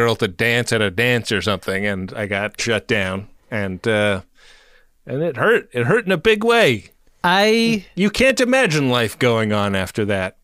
girl to dance at a dance or something, and I got shut down, and uh, and it hurt. It hurt in a big way. I you can't imagine life going on after that.